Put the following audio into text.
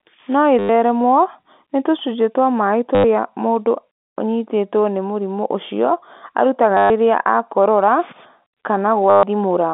No ĩtheremwo nĩ tũcunjĩ twa maaĩ tũrĩa mũndũ ũnyitĩtwo nĩ mũrimũ ũcio arutaga rĩrĩa akorora kana gwathimura.